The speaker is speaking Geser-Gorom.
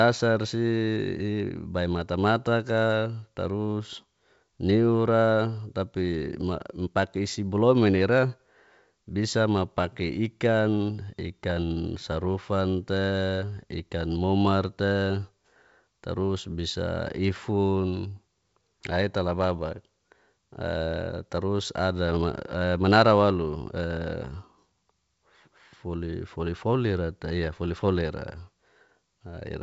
dasarsi bai mata-mataka tarus, niura tapi paki dsibualomina ira bisa mo paki ikan, ikan sarufan te, ikan momar te, tarus bisa ifun nai talababar. tarus ada manara walo foli-folira tei'a foli-foli'ira.